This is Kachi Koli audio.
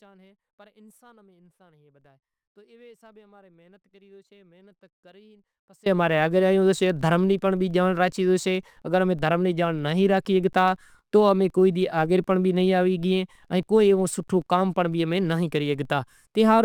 شاگ روٹلاں